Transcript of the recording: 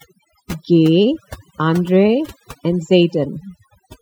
Gay Andrae and Zayden